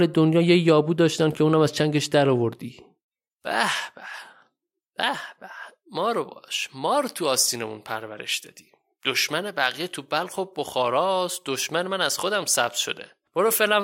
دنیا یه یابو داشتن که اونم از چنگش در آوردی به به به به ما رو باش مار تو آستینمون پرورش دادی دشمن بقیه تو بلخ و بخاراست دشمن من از خودم ثبت شده برو فعلا